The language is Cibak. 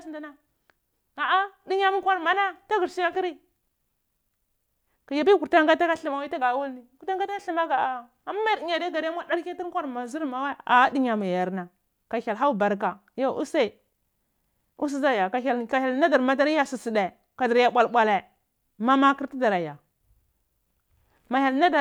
hah dunyu mu yida yi kudi ngati aka dlumur ni tuga ngatini ama nayar dunya ga diya mwai hyanti zwur ma wai ah ah dunya mu yoyarna ha hyel hau barka yo usai usai dza yaya ka hyel hau barka you sui usai dza yaya ka hyel hau barka yo usai usai dza yaya ka hyell nadar mar susudai hadar ya pwalbwalai mamakur tudaraya ma hyel nadari